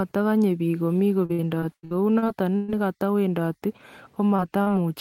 komatamkokanye biik komii kobeendoti , kou noton nikatawendati kamatamuchi